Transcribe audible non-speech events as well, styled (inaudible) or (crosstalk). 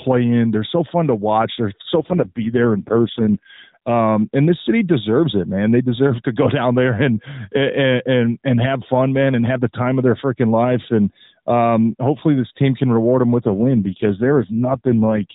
play in. They're so fun to watch. They're so fun to be there in person. Um, and this city deserves it, man. They deserve to go (laughs) down there and and and, have fun, man, and have the time of their freaking life. And um, hopefully, this team can reward them with a win because there is nothing like